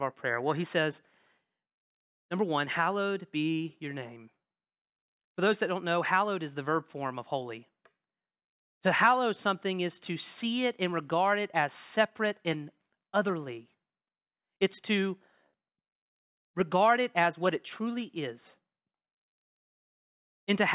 our prayer? Well, he says, number one, hallowed be your name. For those that don't know, hallowed is the verb form of holy. To hallow something is to see it and regard it as separate and otherly. It's to regard it as what it truly is. And to